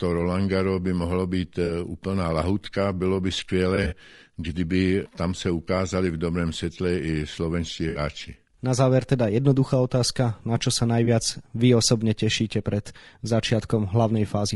to Roland Garo by mohlo být eh, úplná lahutka, bylo by skvěle, kdyby tam se ukázali v dobrém světle i slovenští hráči. Na záver teda jednoduchá otázka, na čo sa najviac vy osobně těšíte před začátkem hlavnej fázy